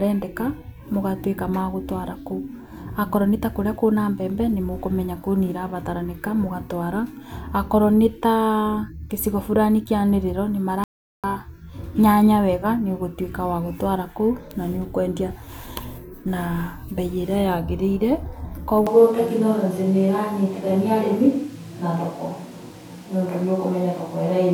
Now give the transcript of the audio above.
marendeka mũgatuĩka magũtwara kũu. Okorwo nĩtakũrĩa kwĩna mbembe nĩmũkũmenya kũu nĩirabataranĩka, mũgatwara. Okorwo nĩta gĩcigo burani kĩanĩrĩrwo nĩmaragũra nyanya wega nĩũgũtuĩka wagũtwara kũu, nanĩũkwendia na mbei ĩrĩa yagĩrĩire. Kuogwo tekinoronjĩ nĩranyithania arĩmi na thoko, nĩ ũndũ nĩũkũmenya thoko ĩrĩa